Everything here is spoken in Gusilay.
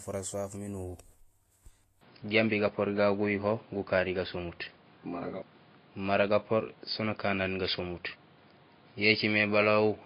furaas fafu miin uwu jambi gapoor gagu guyuho gukani gasomut mara gapoor sin akaan aan gasomut yo écimé bala uwu